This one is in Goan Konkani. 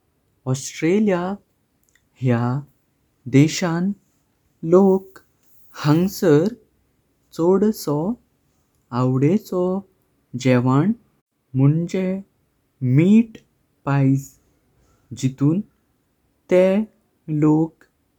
ऑस्ट्रेलिया ह्या देशां लोक हंगसर छोडसो आवडेको। जेवन मुँजें मीट पाइज़ जितुन तेह लोक